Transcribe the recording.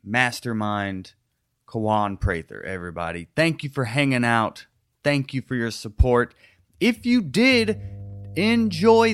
mastermind, Kawan Prather, everybody. Thank you for hanging out. Thank you for your support. If you did enjoy